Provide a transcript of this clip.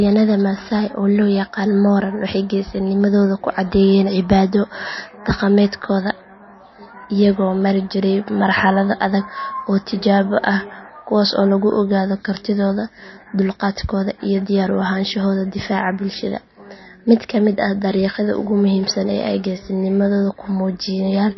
maasai oo loo yaqaan moran waxay geesinimadooda ku caddeeyaan cibaado dhaqameedkooda iyagoo mari jiray marxalado adag oo tijaabo ah kuwaas oo lagu ogaado kartidooda, dulqaadkooda iyo diyaar u ahaanshahooda difaaca bulshada. Mid ka mid ah dariiqyada ugu muhiimsan ee ay geesinimadooda ku muujiyaan